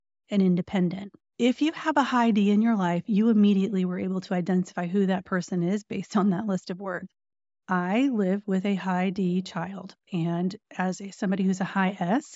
and independent. If you have a high D in your life, you immediately were able to identify who that person is based on that list of words. I live with a high D child, and as a, somebody who's a high S,